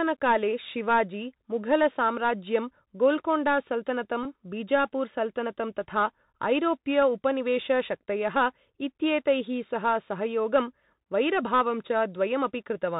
शिवाजी, मुघलसाम्राज्यं, गोल्कोण्डा सल्तनतं, बीजापुर सल्तनतं, तथा ऐरोप्य उपनिवेश शक्तयः इत्येतैः सह सहयोगं, वैरभावं च द्वयमपि कृतवान्।